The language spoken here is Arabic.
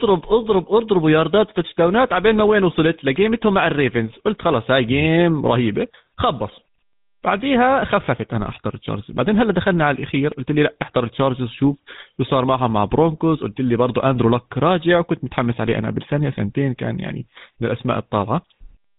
اضرب اضرب اضرب ياردات وتاتش داونات عبين ما وين وصلت لقيمتهم مع الريفنز قلت خلص هاي جيم رهيبه خبص بعديها خففت انا احضر التشارجز بعدين هلا دخلنا على الاخير قلت لي لا احضر التشارجز شوف شو صار معهم مع برونكوز قلت لي برضو اندرو لك راجع وكنت متحمس عليه انا قبل سنه سنتين كان يعني من الاسماء الطالعه